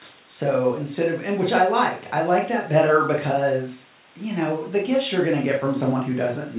So instead of, and which I like, I like that better because, you know, the gifts you're going to get from someone who doesn't